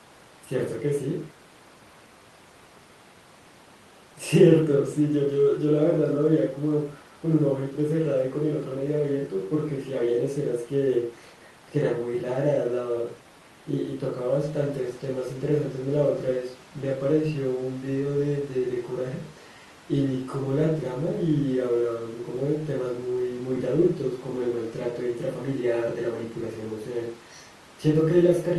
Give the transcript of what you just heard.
¿Cierto que sí? Cierto, sí, yo, yo, yo la verdad lo veía como con un ojo entrecerrado y con el otro medio abierto, porque sí habían escenas que que eran muy raras, la... y, y tocaba bastantes temas interesantes. Me La otra vez me apareció un video de, de, de Coraje y vi como la trama y hablaban como de temas muy, muy de adultos, como el maltrato intrafamiliar, de la manipulación emocional. Siento que las